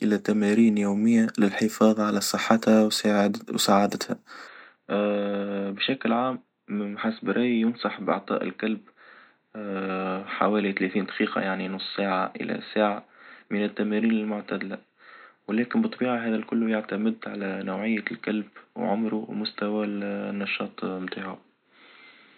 إلى تمارين يومية للحفاظ على صحتها وسعادتها بشكل عام من حسب رأيي ينصح بإعطاء الكلب حوالي ثلاثين دقيقة يعني نص ساعة إلى ساعة، من التمارين المعتدلة، ولكن بالطبيعة هذا الكل يعتمد على نوعية الكلب وعمره ومستوى النشاط متاعه.